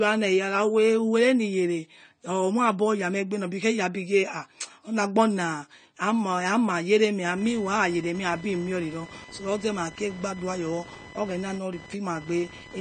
loyara uwele yere omai bo yomo aigbe ola agbona aima yere mie ah mean lohile ayere mie ah so ubi miri ye oghena loifima gbe